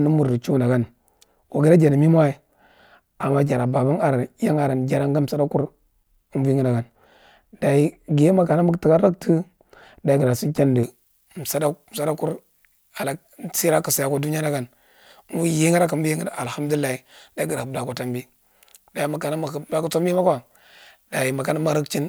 mirdi chauda gan gako gataghi rnimawa, amma jara baban are iyan arren jara ga sudakur umvognagani, daye ghiye makagutikka raktu daye jutasi chandi suddak sudkur alak sira kagu si ako duya dagan, yeghara kamdi yegha da daye gahebu allahmdullah daye agafa hepdi aka tambi, daye ma kana guhepda aka tambi ma ko daye makana ghiye gurakchin